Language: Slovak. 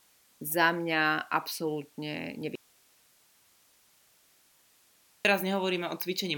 za mňa absolútne teraz nehovoríme o cvičení